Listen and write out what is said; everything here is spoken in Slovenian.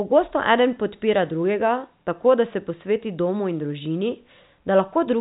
Pogosto eden podpira drugega, tako da se posveti domu in družini, da lahko